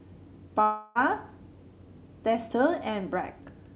Barilla Dester and Bragg